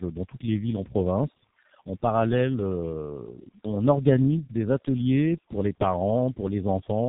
dans toutes les villes en province. En parallèle, euh, on organise des ateliers pour les parents, pour les enfants,